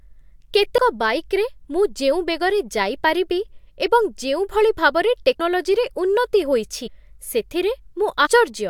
କେତେକ ବାଇକ୍ରେ ମୁଁ ଯେଉଁ ବେଗରେ ଯାଇପାରିବି ଏବଂ ଯେଉଁଭଳି ଭାବରେ ଟେକ୍ନୋଲୋଜିରେ ଉନ୍ନତି ହୋଇଛି, ସେଥିରେ ମୁଁ ଆଶ୍ଚର୍ଯ୍ୟ